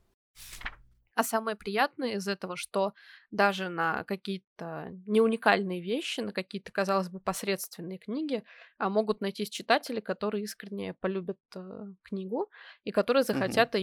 А самое приятное из этого, что даже на какие-то не уникальные вещи, на какие-то, казалось бы, посредственные книги, а, могут найтись читатели, которые искренне полюбят э, книгу и которые захотят mm